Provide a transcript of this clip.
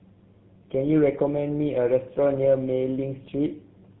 can you recommend me a restaurant near Mei Ling Street